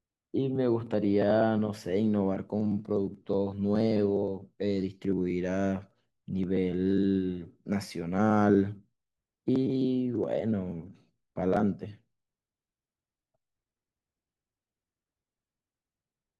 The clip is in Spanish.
Y me gustaría, no sé, innovar con productos nuevos, eh, distribuir a nivel nacional. Y bueno, para adelante.